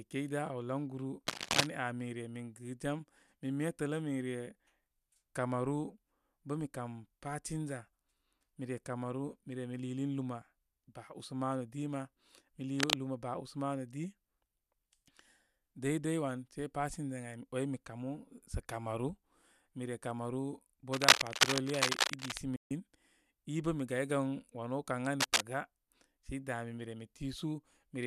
kekey i dá aw laŋguru. Ani aa min re mɨn gɨ jam. Min metələ min re camaru bə mi kam passenger. Mi re camaru mi re mi liilin luma ba usmanu di ma. Mi lii luma ba usmanu di. Dəy dəy wan sei passenger ən áy mi ‘way mi kamu sə camaru. Mi re camaru bodu paturol áy i disimi din. I bə mi gaygan wanu wow kan ən ani paga. Səi dá mi, mi re mi tisu. Mi